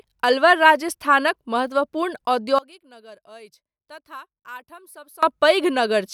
अलवर राजस्थानक महत्त्वपूर्ण औद्योगिक नगर अछि तथा आठम सबसँपैघ नगर